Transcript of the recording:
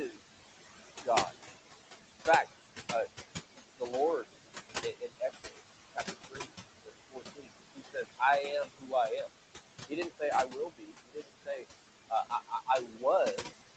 is God. In fact, uh, the Lord in Exodus chapter 3, verse 14, he says, I am who I am. He didn't say, I will be. He doesn't say, uh, I, I was.